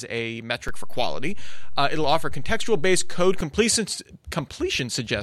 a metric for quality. Uh, it'll offer contextual based code completion, completion suggestions.